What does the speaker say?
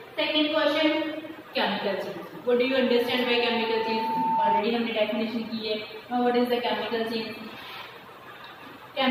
second question, chemical change. What do you understand by chemical change? Already humne definition ki hai Now what is the chemical change?